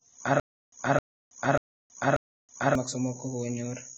Arap 23 kokonyor